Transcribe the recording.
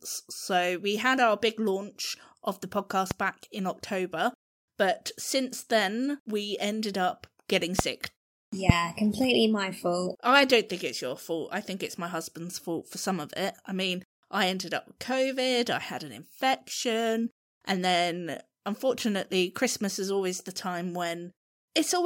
So, we had our big launch of the podcast back in October, but since then, we ended up getting sick. Yeah, completely my fault. I don't think it's your fault. I think it's my husband's fault for some of it. I mean, I ended up with COVID, I had an infection, and then unfortunately, Christmas is always the time when it's